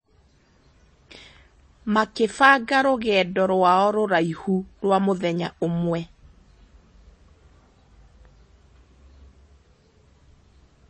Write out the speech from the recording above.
Makĩbanga rũgendo rwao rũraihu rwa mũthenya ũmwe.